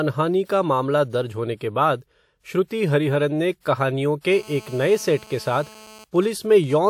मानहानि का मामला दर्ज होने के बाद, श्रुति हरिहरन ने कहानियों का एक नए सेट के साथ पुलिस में यौन